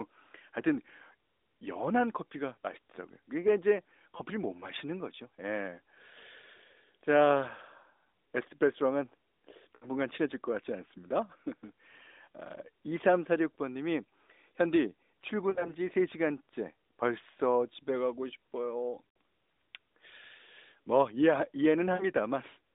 하여튼 연한 커피가 맛있더라고요. 그러니까 이제 커피를 못 마시는 거죠. 예. 자, 에스프레소랑은 당분간 친해질 것 같지 않습니다. 어, 2346번님이 현디 출근한 지 3시간째 벌써 집에 가고 싶어요. 뭐 이해, 이해는 합니다만